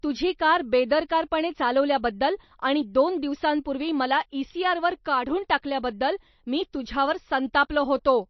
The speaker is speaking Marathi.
तुझी कार बेदरकारपणे चालवल्याबद्दल आणि दोन दिवसांपूर्वी मला ईसीआरवर काढून टाकल्याबद्दल मी तुझ्यावर संतापलो होतो.